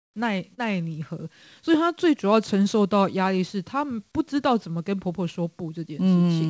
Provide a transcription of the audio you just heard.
奈奈你何？所以她最主要承受到压力是，她们不知道怎么跟婆婆说不这件事